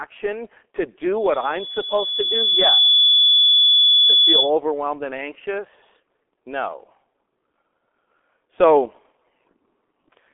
action, to do what I'm supposed to do, yes. To feel overwhelmed and anxious, no. So,